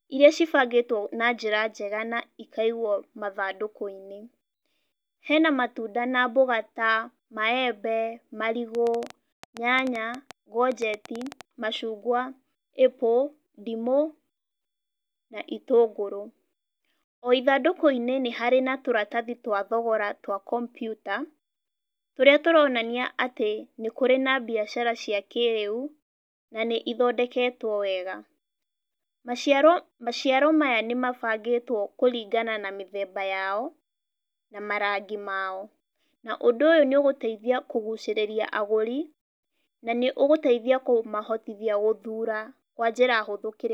irĩa ibangĩtwo na njĩra njega na ikaigwo mathandũkũ-inĩ. Hena matunda na mboga ta maembe, marigũ, nyanya, courgettes, macungwa, apple, ndimũ na itũngũrũ. O ithandũkũ-inĩ nĩ harĩ na tũratathi twa thogora twa kompiuta, tũrĩa tũronania atĩ nĩ kũrĩ na biacara cia kĩrĩu na nĩ ithondeketwo wega. Maciaro maya nĩ mabangĩtwo kũringana na mĩthemba yao na marangi mao. Na ũndũ ũyũ nĩ ũgũteithia kũgucĩrĩria agũri, na nĩ ũgũteithia kũmahotithia gũthura kwa njĩra hũthũ kĩrĩa